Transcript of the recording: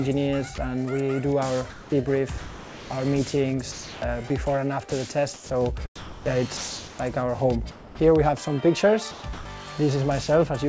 engineers and we do our debrief, our meetings uh, before and after the test. So yeah, it's like our home. Here we have some pictures. This is myself, as you